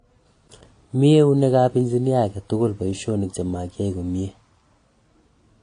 Mii eunekaap engineer agetugul poishonik chemagiyai komyee